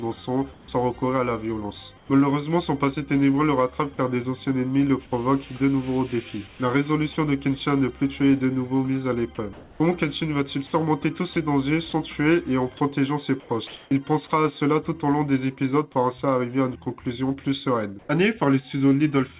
innocents sans recourir à la violence. Malheureusement, son passé ténébreux le rattrape car des anciens ennemis le provoquent de nouveau au défi. La résolution de Kenshin à ne plus tuer est de nouveau mise à l'épreuve. Comment Kenshin va-t-il surmonter tous ces danger sans tuer et en protégeant ses proches. Il pensera à cela tout au long des épisodes pour ainsi arriver à une conclusion plus sereine. Animé par les studios Lidl